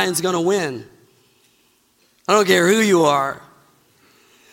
lion's gonna win. I don't care who you are,